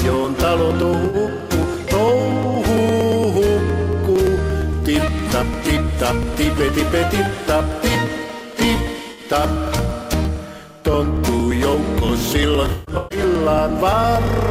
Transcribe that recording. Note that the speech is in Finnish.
talo touhuu, touhuu Tip tap, tip tap, tipe tipe tip tap, tip tip tap. Tonttuu joukko silloin varpahillaan, varpahillaan,